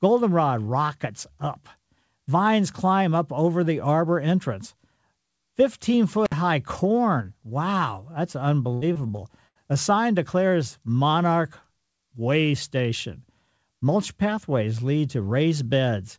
Goldenrod rockets up. Vines climb up over the arbor entrance. 15 foot high corn. Wow, that's unbelievable. A sign declares Monarch Way Station. Mulch pathways lead to raised beds